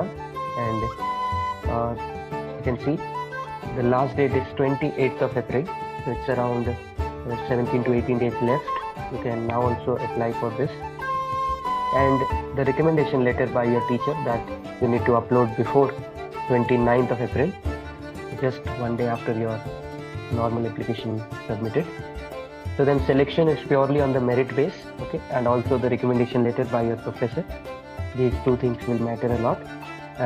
And uh, you can see the last date is 28th of April it's around uh, 17 to 18 days left you can now also apply for this and the recommendation letter by your teacher that you need to upload before 29th of April just one day after your normal application submitted so then selection is purely on the merit base okay and also the recommendation letter by your professor these two things will matter a lot